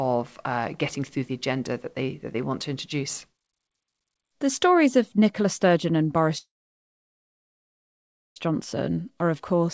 of uh, getting through the agenda that they that they want to introduce. The stories of Nicola Sturgeon and Boris Johnson are, of course,